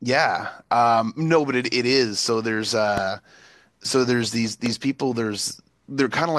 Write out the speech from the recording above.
Yeah. Um no but it, it is. So there's uh so there's these these people there's they're kind of